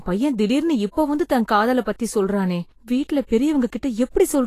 பையன் திடீர்னு இப்போ வந்து தன் காதலை பத்தி சொல்றானே... வீட்ல பெரியவங்ககிட்ட எப்டி